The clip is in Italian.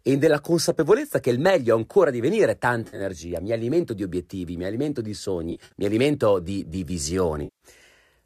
e nella consapevolezza che il meglio è ancora di venire tanta energia, mi alimento di obiettivi, mi alimento di sogni, mi alimento di, di visioni.